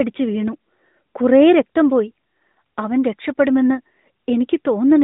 വീണു , കുറെ രക്തം പോയി. അവൻ രക്ഷപ്പെടുമെന്ന് എനിക്ക് തോന്നണില്ല